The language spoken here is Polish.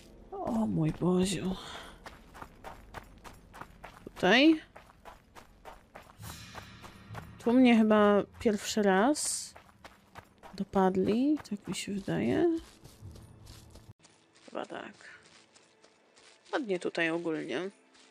O mój Boziu tutaj. Tu mnie chyba pierwszy raz dopadli, tak mi się wydaje. Chyba tak. Ładnie tutaj ogólnie.